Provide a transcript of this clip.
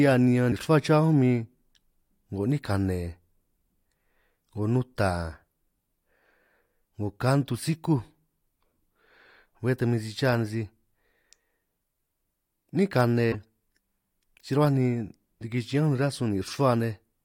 nihia niñan nin' ruhua chaj únj min 'ngo 'nín kane 'ngo nuta 'ngo kantu sikúj bé ta min si cha nej sij 'nín kane si rruhuaj ni riki xiñánj únj ránj sun ne' nin' rruhua nej